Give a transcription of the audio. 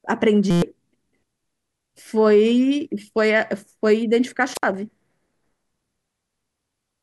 aprendi, foi, foi, a- foi identificar a chave.